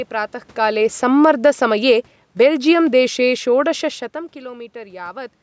प्रातःकाले सम्मर्द समये बेल्जियं देशे षोडशशतं किलोमीटर् यावत्